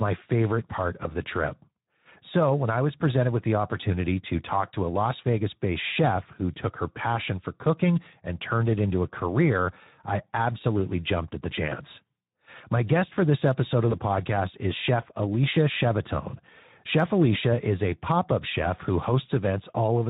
my favorite part of the trip. So, when I was presented with the opportunity to talk to a Las Vegas based chef who took her passion for cooking and turned it into a career, I absolutely jumped at the chance. My guest for this episode of podcast is Chef Alicia Shevetone. Chef Alicia is a pop up chef who hosts events all over